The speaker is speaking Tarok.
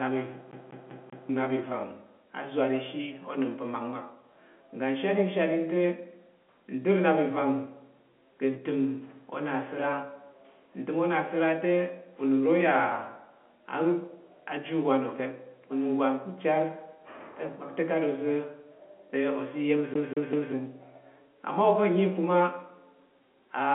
Nnap ivang azwar ishi onəm pa̱ makmak ngga nshatɗing shatɗing te ndir nnap ivang Ka̱ ntəm onasəra ntəm onasəra te unəm ro ya a rup a ji uwan wo ka̱t ununggwan ko ucha kapakta̱kat oza̱ te oza̱ ya̱m zəngtəng a ma oza̱ nyi kuma